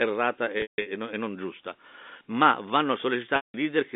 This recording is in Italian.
errata e, e, e non giusta, ma vanno sollecitati i leader che